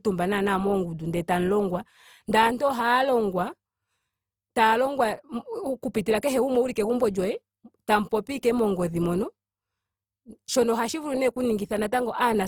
kuutumba naana moongundu ndele tamu longwa. Ndele aantu ohaya longwa. taya longwa oku pitila kehe gumwe uli kegumbo lyoye tamu popi ashike mongodhi moka. Shono ohashi vulu nee oku ningitha natango aanaskola